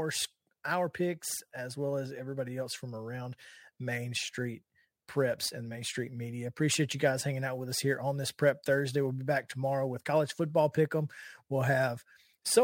our picks as well as everybody else from around Main Street Preps and Main Street Media. Appreciate you guys hanging out with us here on this Prep Thursday. We'll be back tomorrow with college football pick'em. We'll have so